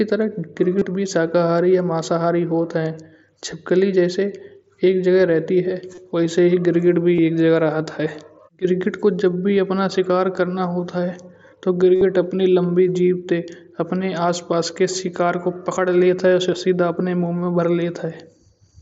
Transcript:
की तरिया गिरगिट भी साकाहरी व मांसाहारी होत है। छिपकली जैसे एक जगह रहती ह वैसे ही गिरगिट भी एक जगह रहत है। गिरगिट को जब भी अपना शिकार करनो होता है। तो गिरगिट अपनी लम्बी जीभ ते अपने आास पास क शिकार को पकड़ लेत ह उसे सीधे अपने मुंह म भर लेत है।